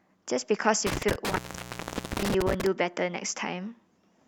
just because you do better next time